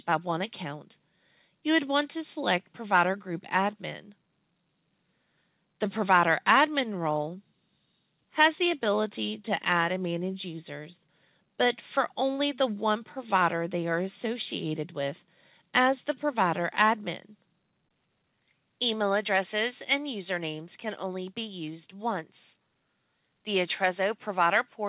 by one account, you would want to select Provider Group Admin. The Provider Admin role has the ability to add and manage users, but for only the one provider they are associated with as the provider admin. Email addresses and usernames can only be used once. The Atrezzo Provider